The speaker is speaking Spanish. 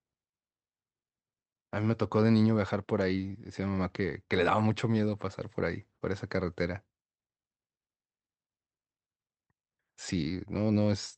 A mí me tocó de niño viajar por ahí. Decía mi mamá que, que le daba mucho miedo pasar por ahí, por esa carretera. Sí, no, no, es,